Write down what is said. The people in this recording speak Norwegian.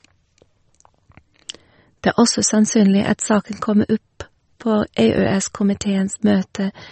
Det er også sannsynlig at saken kommer opp på EØS-komiteens møte